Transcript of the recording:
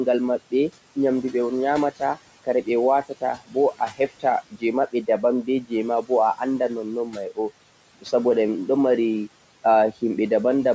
ɗemgal mabɓe, nyamdu ɓe nyamata, kare ɓe watata bo a hefta jema daban ɓe je mabɓe.